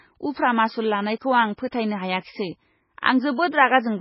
उफ्रा मासुल लानायखौ आं फोथायनो हायाखिसै। आं जोबोद रागा जोंबाय!